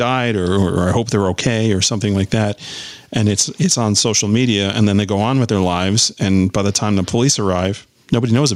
died or, or, or I hope they're okay or something like that. And it's, it's on social media and then they go on with their lives. And by the time the police arrive, nobody knows